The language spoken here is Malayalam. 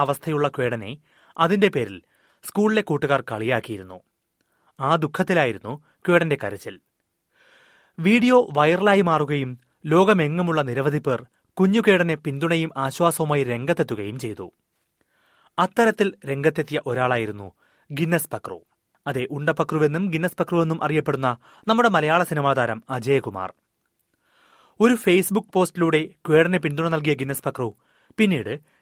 അവസ്ഥയുള്ള ക്വേടനെ അതിന്റെ പേരിൽ സ്കൂളിലെ കൂട്ടുകാർ കളിയാക്കിയിരുന്നു ആ ദുഃഖത്തിലായിരുന്നു ക്വേടന്റെ കരച്ചിൽ വീഡിയോ വൈറലായി മാറുകയും ലോകമെങ്ങുമുള്ള നിരവധി പേർ കുഞ്ഞുകേടനെ പിന്തുണയും ആശ്വാസവുമായി രംഗത്തെത്തുകയും ചെയ്തു അത്തരത്തിൽ രംഗത്തെത്തിയ ഒരാളായിരുന്നു ഗിന്നസ് പക്രു അതെ ഉണ്ടപക്രുവെന്നും ഗിന്നസ് പക്രുവെന്നും അറിയപ്പെടുന്ന നമ്മുടെ മലയാള സിനിമാ താരം അജയകുമാർ ഒരു ഫേസ്ബുക്ക് പോസ്റ്റിലൂടെ ക്വേറിന് പിന്തുണ നൽകിയ ഗിന്നസ് പക്രു പിന്നീട്